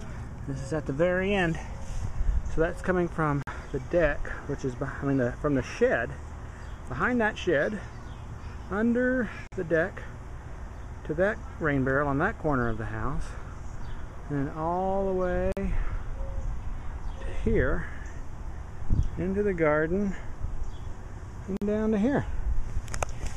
This is at the very end. So that's coming from the deck, which is behind the, from the shed. Behind that shed, under the deck, to that rain barrel on that corner of the house, and then all the way to here, into the garden, and down to here.